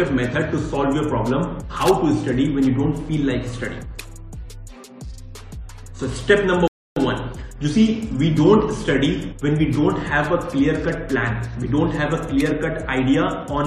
method to solve your problem, how to study when you don't feel like studying. So step number one, you see, we don't study when we don't have a clear-cut plan. We don't have a clear-cut idea